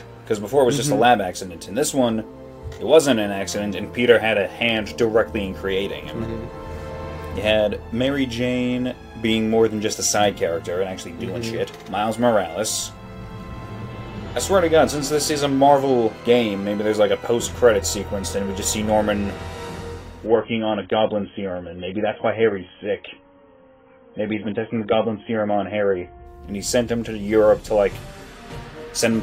because before it was just mm-hmm. a lab accident, and this one it wasn't an accident, and Peter had a hand directly in creating him. Mm-hmm. You had Mary Jane being more than just a side character and actually doing mm-hmm. shit. Miles Morales. I swear to God, since this is a Marvel game, maybe there's like a post-credit sequence, and we just see Norman working on a goblin serum, and maybe that's why Harry's sick. Maybe he's been testing the goblin serum on Harry, and he sent him to Europe to, like, send him